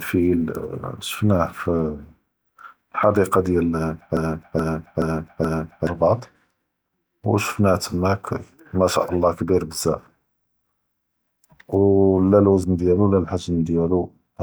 אלפ’יל שפנאהו פ אלח’דיקה דיאל אלח’יואנאת אלרבאט ו שפנאהו תמאק, מאשא אללה כ’באר בזאף, ו לא אלוואזן דיאלו ו לא אלח’ג’ם דיאלו